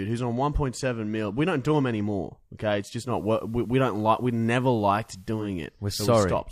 who's on 1.7 mil, we don't do him anymore. Okay, it's just not we, we don't like. We never liked doing it. We're so sorry. We stopped.